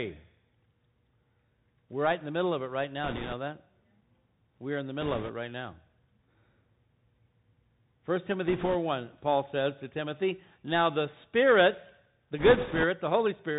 We're right in the middle of it right now. Do you know that? We're in the middle of it right now. 1 Timothy 4 1, Paul says to Timothy, Now the Spirit, the good Spirit, the Holy Spirit,